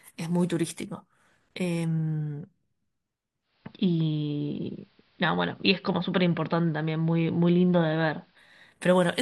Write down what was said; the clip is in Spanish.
es muy turístico. Em, y no, bueno, y es como súper importante también, muy, muy lindo de ver. Pero bueno,